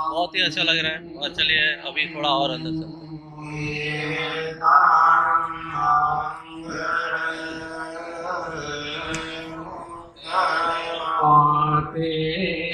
ही अच्छा लग रहा है और चलिए अभी थोड़ा और अंदर